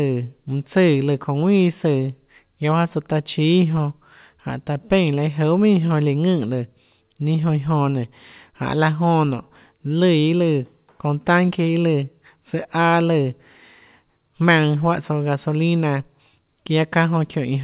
lùã mønã tsùã lùã çounã ðuinà guiâ søã juáhã tsoå taã chíâ iã jonã jánhå taã peínã laã iâ juhà minhà iã jonã lùã ðønè líã ninâ jonã iã jonã nénå janê laã jonã nonê lùã iâ løã çounã tanþe iâ lùã søã áâ lùã jmaønâ juáhã tsouã gasolina guiaâ çánhã jonã çiónå iã